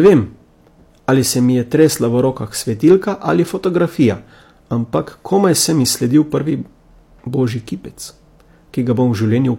vem, ali se mi je tresla v rokah svetilka ali fotografija, ampak komaj sem izsledil prvi božji kipec, ki ga bom v življenju